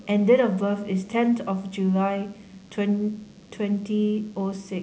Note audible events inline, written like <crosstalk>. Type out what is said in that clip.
and date of birth is tenth of July <unintelligible> twenty O six